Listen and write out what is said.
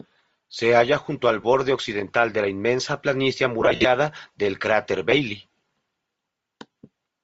Se halla junto al borde occidental de la inmensa planicie amurallada del cráter Bailly.